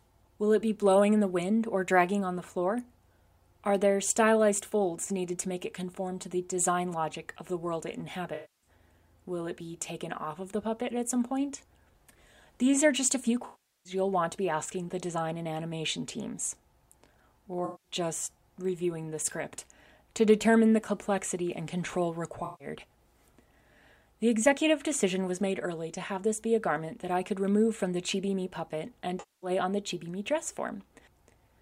Will it be blowing in the wind or dragging on the floor? Are there stylized folds needed to make it conform to the design logic of the world it inhabits? Will it be taken off of the puppet at some point? These are just a few you'll want to be asking the design and animation teams, or just reviewing the script, to determine the complexity and control required. The executive decision was made early to have this be a garment that I could remove from the Chibi Me puppet and on the Chibi Me dress form.